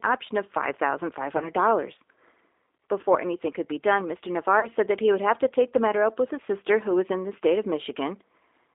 option of $5,500. Before anything could be done, Mr. Navarre said that he would have to take the matter up with his sister, who was in the state of Michigan.